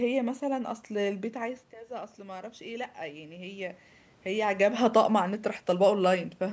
هي مثلا اصل البيت عايز كذا اصل ما اعرفش ايه لا يعني هي هي عجبها طقم على النت راح طالباه اونلاين